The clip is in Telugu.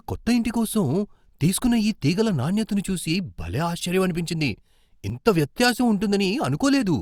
కొత్త ఇంటి కోసం తీసుకున్న ఈ తీగల నాణ్యతను చూసి భలే ఆశ్చర్యమనిపించింది. ఇంత వ్యత్యాసం ఉంటుందని అనుకోలేదు!